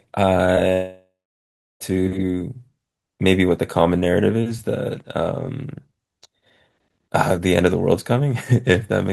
I into maybe what the common narrative is that um uh, the end of the world's coming, if that